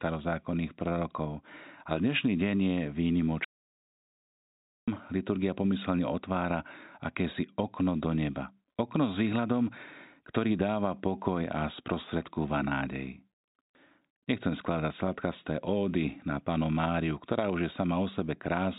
starozákonných prorokov, ale dnešný deň je výnimočný, nám liturgia pomyselne otvára akési okno do neba. Okno s výhľadom, ktorý dáva pokoj a sprostredkúva nádej. Nechcem skladať sladkasté ódy na panu Máriu, ktorá už je sama o sebe krásna